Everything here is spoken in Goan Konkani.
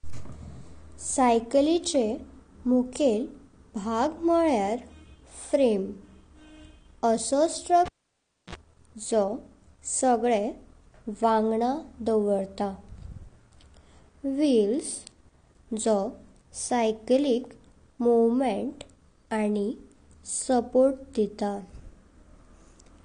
सायकलिचे मुख्येल भाग म्हण्यार फ्रेम, असो स्ट्रक्चर जो सगळे वंगडा धारता। व्हील्स, जो सायक्लिक मूवमेंट आणि सपोर्ट देता.